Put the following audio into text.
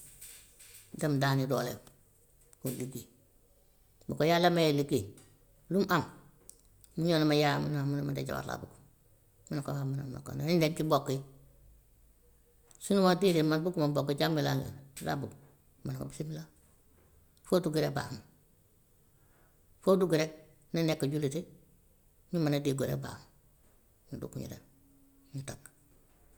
dem daani dooleem, ut liggéey. Bu ko yàlla mayee liggéey lu mu am mu ñëw ne ma yaay ma ne ah mu ne man de jabar laa bugg, ma ne ko ah ma ne ko kon nañ ci mbokk yi, su ne ma déetdéet man bugguma mbokk jàmbur laa gis laa bugg, ma ne ko bisimilah foo dugg rek baax na. Foo dugg rek na nekk jullite ñu mun a déggoo rek baax na ñu bugg ñu daal, ñu takk